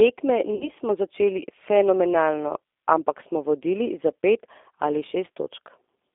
Tekme nismo začeli fenomenalno, ampak smo vodili za pet ali šest točk.